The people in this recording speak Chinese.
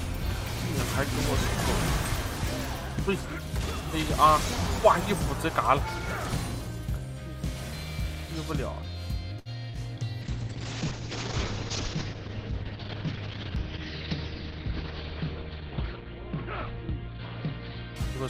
还给我！对，对啊，哇，一斧子嘎了，用不了。如果